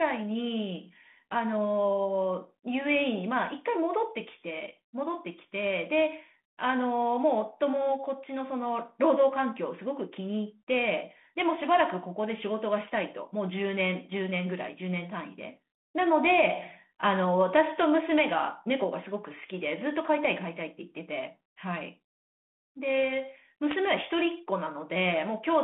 らいに、あのー UAE に、まあ、一回戻ってきて、戻ってきて、で、あのーもう夫もこっちのその、労働環境をすごく気に入って、でもしばらくここで仕事がしたいと、もう10年、1年ぐらい、10年単位で。なので、あのー私と娘が、猫がすごく好きで、ずっと飼いたい飼いたいって言ってて、はい。で、娘は一人っ子なので、もう兄弟